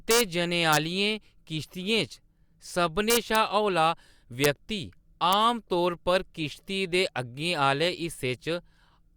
मते जनें आह्‌लियें किश्तियें च, सभनें शा हौला व्यक्ति आमतौर पर किश्ती दे अग्गें आह्‌‌‌ले हिस्से च